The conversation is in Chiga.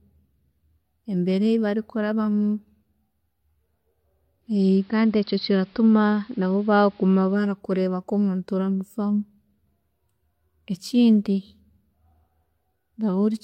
embeera eyi bari kurabamu, kandi ekyo kiratuma nabo baaguma barakureeba nk'omuntu orabafwaho. Ekindi, ndahurikiza